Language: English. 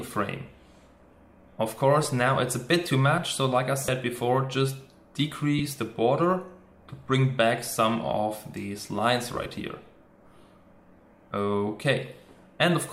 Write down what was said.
frame. Of course now it's a bit too much so like I said before just decrease the border to bring back some of these lines right here. Okay. And of